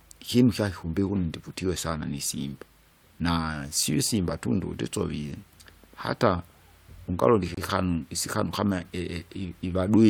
ikinu kya kikumbika une ndikutiwe sana nisimba, na sio isimba tu ndundisovie, hata, ungalole ikikanu isikanu kama e- e- i- ivadwiritsi.